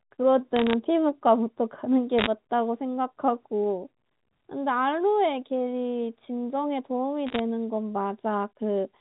그럴 때는 피부과부터 가는 게 맞다고 생각하고. 근데 알로에 겔이 진정에 도움이 되는 건 맞아. 그,